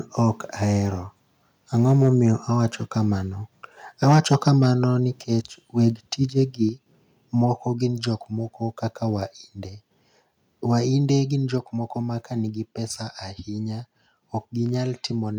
ok ahero, ang'o momiyo awacho kamano? Awacho kamano nikech weg tije gi gin jok moko kaka wahinde. Wahinde gin jok moko ma ka nigi pesa ahinya, ok ginyal timo